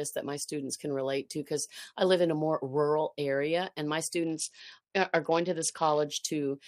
that my students can relate to because i live in a more rural area and my students uh, are going to this college to